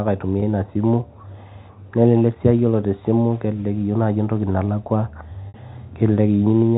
aitumia ina simu nelelek sii aa yiolo tesimu kelelek iyieu naaji entoki nalakua kelelek iyieu